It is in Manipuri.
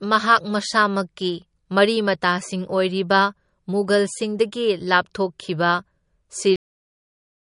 ꯃꯍꯥꯛ ꯃꯁꯥꯃꯛꯀꯤ ꯃꯔꯤ ꯃꯇꯥꯁꯤꯡ ꯑꯣꯏꯔꯤꯕ ꯃꯨꯘꯜꯁꯤꯡꯗꯒꯤ ꯂꯥꯞꯊꯣꯛꯈꯤꯕ ꯁꯤꯔꯀꯦ